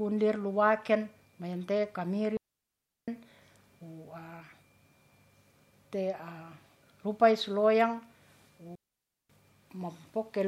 kundir luwaken, mayante'e kamiri wu te' rupae su loyang wu mampoke